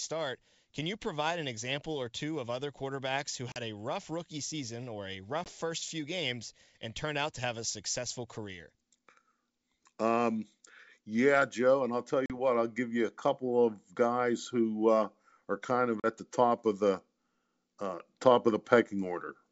start, can you provide an example or two of other quarterbacks who had a rough rookie season or a rough first few games and turned out to have a successful career? Um, yeah, Joe, and I'll tell you what, I'll give you a couple of guys who uh, are kind of at the top of the uh, top of the pecking order.